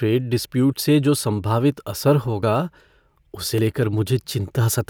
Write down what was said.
trade dispute से जो संभावित असर होगा, उसे लेकर मुझे चिंता सता